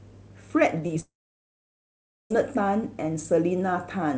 Fred De Bernard Tan and Selena Tan